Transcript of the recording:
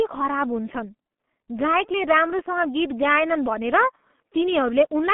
खराब हुन्छन्। गायकले राम्रोसँग गीत गाएनन् भनेर तिनीहरूले उनलाई